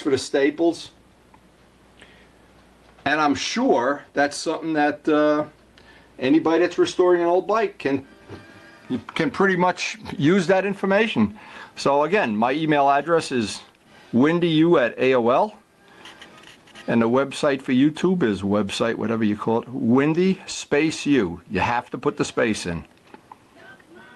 for the staples. And I'm sure that's something that uh, anybody that's restoring an old bike can you can pretty much use that information. So again, my email address is windyu at AOL. And the website for YouTube is website, whatever you call it, Windy Space U. You have to put the space in.